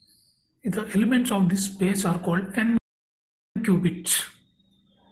The elements of this space are called "n"-qubits.